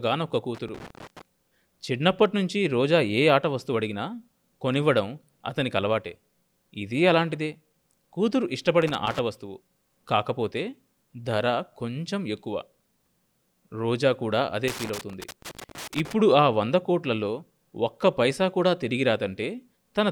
ఒక్కగానొక్క కూతురు చిన్నప్పటి నుంచి రోజా ఏ ఆట వస్తువు అడిగినా కొనివ్వడం అతనికి అలవాటే ఇది అలాంటిదే కూతురు ఇష్టపడిన ఆట వస్తువు కాకపోతే ధర కొంచెం ఎక్కువ రోజా కూడా అదే ఫీల్ అవుతుంది ఇప్పుడు ఆ వంద కోట్లలో ఒక్క పైసా కూడా తిరిగి రాదంటే తన